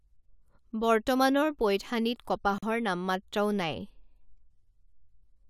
বৰ্তমানৰ পৈথানীত কপাহৰ নামমাত্ৰও নাই।